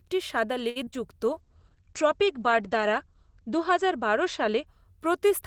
একটি সাদা লেজযুক্ত ট্রপিকবার্ড দ্বারা দুহাজার বারো সালে প্রতিস্থাপন